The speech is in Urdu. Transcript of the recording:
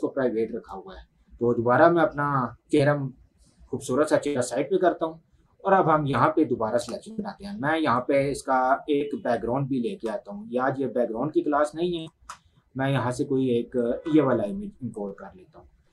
کو پرائیویٹ رکھا ہوا ہے تو دوبارہ میں اپنا چہرہ خوبصورت سا چہرہ سائٹ پہ کرتا ہوں اور اب ہم یہاں پہ دوبارہ سلیکشن بناتے ہیں میں یہاں پہ اس کا ایک بیک گراؤنڈ بھی لے کے آتا ہوں یہ بیک گراؤنڈ کی کلاس نہیں ہے میں یہاں سے کوئی ایک یہ یہ والا امپورٹ کر لیتا ہوں